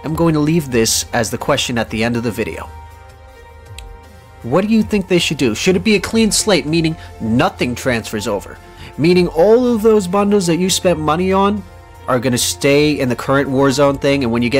am going to leave this as the question at the end of the video. What do you think they should do? Should it be a clean slate, meaning nothing transfers over? Meaning all of those bundles that you spent money on are going to stay in the current Warzone thing, and when you get